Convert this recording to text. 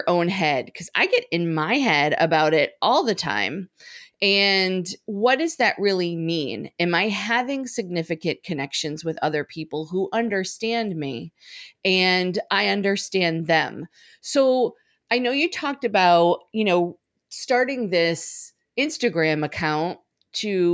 own head because i get in my head about it all the time and what does that really mean? Am I having significant connections with other people who understand me and I understand them? So I know you talked about, you know, starting this Instagram account to